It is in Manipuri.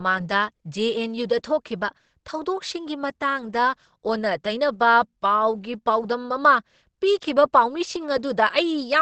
ꯃꯃꯥꯡꯗ ꯖꯦ. ꯑꯦꯟ. ꯌꯨ. ꯗ ꯊꯣꯛꯈꯤꯕ ꯊꯧꯗꯣꯛꯁꯤꯡꯒꯤ ꯃꯇꯥꯡꯗ ꯑꯣꯟꯅ ꯇꯩꯅꯕ ꯄꯥꯎꯒꯤ ꯄꯥꯎꯗꯝ ꯑꯃ ꯄꯤꯈꯤꯕ ꯄꯥꯎꯃꯤꯁꯤꯡ ꯑꯗꯨꯗ ꯑꯩ